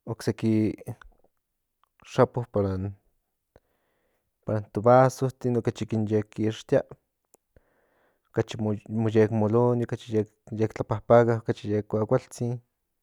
ocseki xapo para in to vasotin okachi kin yek kixtia okachi yek moloni okachi yek tlapapaka okachi yek kuakualtzin